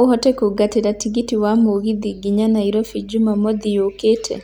ũhote kũngatĩra tigiti wa mũgithi nginya nairobi jũmamothi yũkĩte